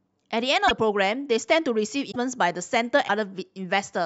at the end of programme they stand to receive investments by the centre other investors